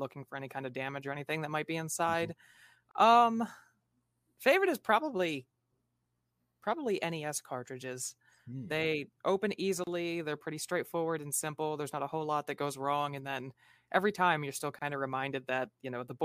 looking for any kind of damage or anything that might be mm-hmm. inside. Um, favorite is probably probably NES cartridges. Mm. They open easily. They're pretty straightforward and simple. There's not a whole lot that goes wrong. And then every time you're still kind of reminded that you know the